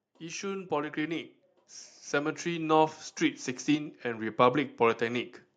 Yishun Polyclinic Cemetry North Street Sixteen and Republic Polytechnic